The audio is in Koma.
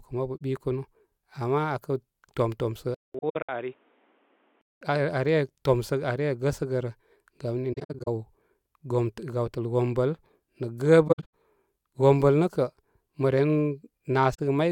mabu ɓikúnú. Ama akə tom tomsə a worə ari are tomsə areye gəsə gərə. Gamnini aa gaw gawrəl wombəl nə gəbə. Wombəl nə kə mə ren nasəgə may